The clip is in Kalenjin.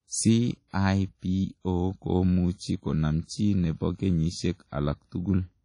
CIPO komuchii konam chii nepoo kenyisiek alaak tugul.